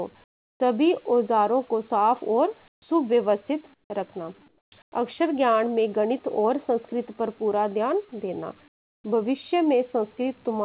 सभी औजारों को साफ और सुव्यवस्थित रखना अक्षर ज्ञान में गणित और संस्कृत पर पूरा ध्यान देना भविष्य में संस्कृत